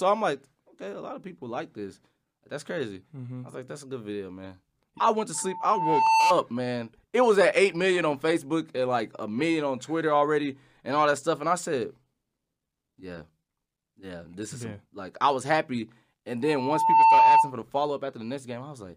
So I'm like, okay, a lot of people like this. That's crazy. Mm-hmm. I was like, that's a good video, man. I went to sleep. I woke up, man. It was at eight million on Facebook and like a million on Twitter already, and all that stuff. And I said, yeah, yeah, this is yeah. like I was happy. And then once people start asking for the follow up after the next game, I was like,